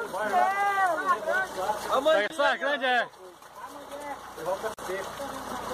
Pega só grande, é. Volta